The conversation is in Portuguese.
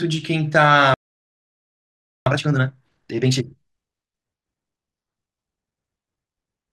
de quem tá praticando, né? De repente,